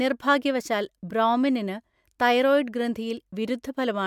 നിർഭാഗ്യവശാൽ ബ്രോമിനിന് തൈറോയിഡ് ഗ്രന്ഥിയിൽ വിരുദ്ധഫലമാണ്